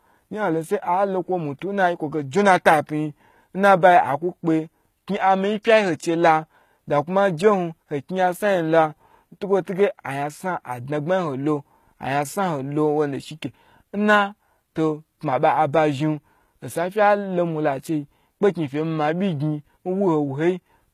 sai ala lokwo mutun nayi kwo ge genitap yin, n nabayi akukpe kni amiyinu hoi che lo kwo ku ma akni ayansna yinulo ntuge ayasna dnagbma yiholo wanda shiku nna to pma bo aba zhin kpesnu feyi ma abyi yi zhi nwu ho wuhoyi,